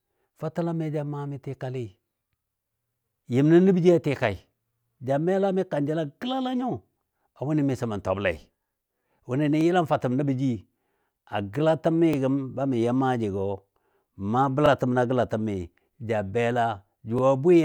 fatəlami ja maa mi tikali, yɨm nənɔ nəbɔ ji a tikai. Ja melali mi kanjalɔ gəlala nyo a wʊni miso mə twablei wʊnɨ nən yelam fatəm nəbɔ ji, a gəlatəmi gəm ba mə ya maajigɔ mə maa bəlatəm na gəlatə mi ja bela jʊ a bwɨ